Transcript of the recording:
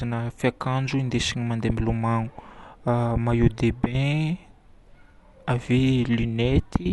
karazagna fiakanjo indesigna mandeha milomano: maillot de bain, ave lunettes